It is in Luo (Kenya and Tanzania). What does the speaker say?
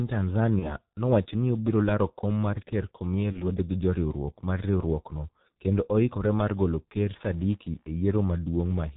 Tanizaniia nowacho nii obiro laro kom mar ker komiye luedo gi joriwruok mar riwruokno kenido oikore mar golo ker Saadiki e yiero maduonig ma